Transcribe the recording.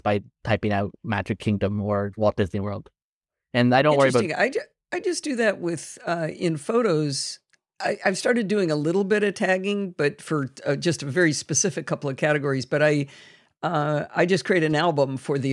by typing out Magic Kingdom or Walt Disney World. And I don't worry about. I just, I just do that with uh, in photos. I, have started doing a little bit of tagging, but for uh, just a very specific couple of categories. But I, uh, I just create an album for the